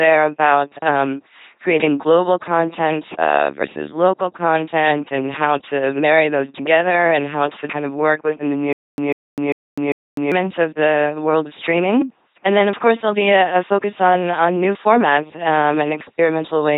there about um, creating global content uh, versus local content and how to marry those together and how to kind of work within the new environment of the world of streaming. And then, of course, there'll be a, a focus on on new formats um, and experimental